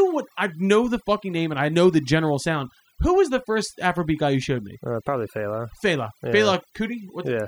what I know the fucking name and I know the general sound. Who was the first Afrobeat guy you showed me? Uh, probably Fela. Fela. Yeah. Fela Kuti? What's yeah.